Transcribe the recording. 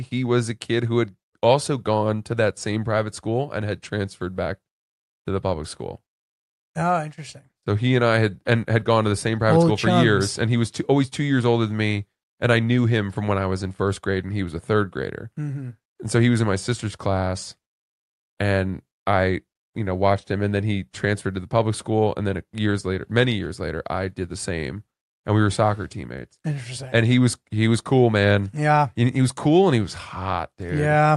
he was a kid who had also gone to that same private school and had transferred back to the public school. Oh, interesting. So he and I had and had gone to the same private Old school chums. for years, and he was two, always two years older than me and I knew him from when I was in first grade and he was a third grader. Mm-hmm. And so he was in my sister's class and I, you know, watched him and then he transferred to the public school and then years later, many years later, I did the same and we were soccer teammates. Interesting. And he was he was cool, man. Yeah. He, he was cool and he was hot, dude. Yeah.